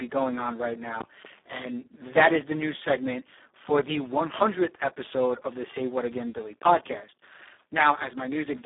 be going on right now. And that is the new segment for the 100th episode of the Say What Again Billy podcast. Now, as my music